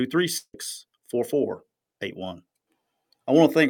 236 4481. I want to thank